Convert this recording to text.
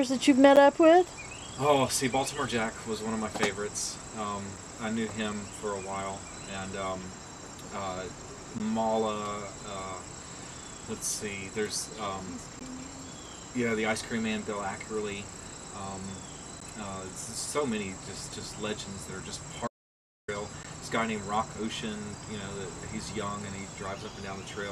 that you've met up with? Oh, see, Baltimore Jack was one of my favorites. Um, I knew him for a while, and um, uh, Mala. Uh, let's see, there's, um, yeah, the Ice Cream Man, Bill Ackerley. Um, uh, so many just, just legends that are just part trail. This guy named Rock Ocean, you know, he's young and he drives up and down the trail.